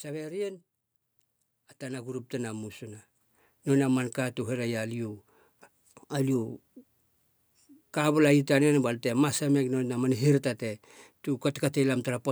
saberian a tana gurup tena mousina. Nonei a manka tu hereia liu, a liu ka balai tanen balte masa meg nonei a man hirata te, tu katkati lam tara